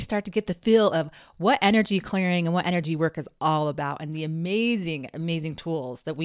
start to get the feel of what energy clearing and what energy work is all about and the amazing, amazing tools that we